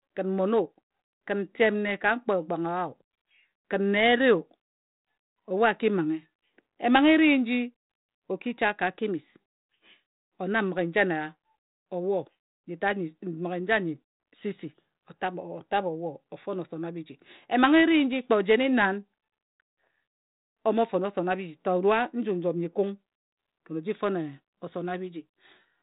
kin mmon o, kin ntem nne ka mkpe ekpanghe owa o, kin nne ereh o, ebu aki manghe. Amanghe eri nji oki cha ka chemist onam mmighe njan eya a owor, nji tad nyi mmighe njan nyi sisi otabe owor ofon osona biji. Amanghe eri nji kpe ojene nnan omo fon osona biji ta obak nju njon nyi kung ken oji fon osona biji